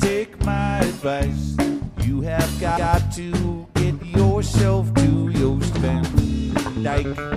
take my advice. You have got to get yourself to Jost Van Dyke.